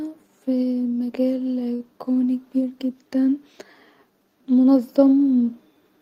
في-مجال كوني كبير جدا-منظم-متناسق-و